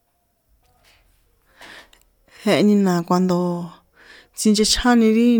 Jeheni na cuando tsinchechjáni ri